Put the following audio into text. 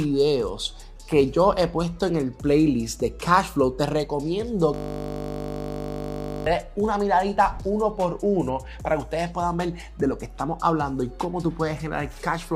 videos que yo he puesto en el playlist de Cashflow, te recomiendo des una miradita uno por uno para que ustedes puedan ver de lo que estamos hablando y cómo tú puedes generar cash flow